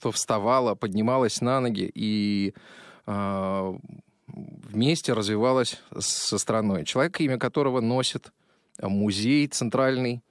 вставало, поднималось на ноги и а, вместе развивалось со страной. Человек, имя которого носит музей центральный